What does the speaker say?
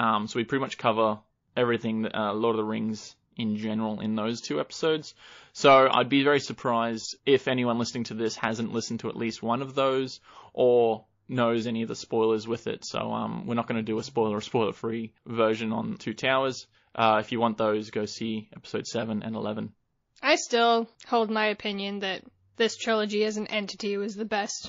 Um, so we pretty much cover everything that, uh, Lord of the Rings in general in those two episodes. So I'd be very surprised if anyone listening to this hasn't listened to at least one of those or knows any of the spoilers with it. So um, we're not going to do a spoiler or spoiler free version on Two Towers. Uh, if you want those, go see episode 7 and 11. I still hold my opinion that this trilogy as an entity was the best,